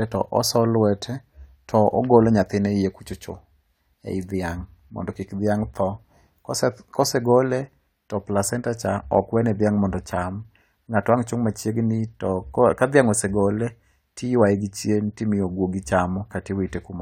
to oso lwete to ogolo nyathine iye kucho cho, ei dhiang' mondo kik dhiang' tho. Kosegole, [cs[ placenta, ok we ne dhiang' mondo dhiang' ocham. Ka dhiang' ose gole to iywaye gi chien to imiyo guogi chamon kata imiyo guogi chamo kata iwite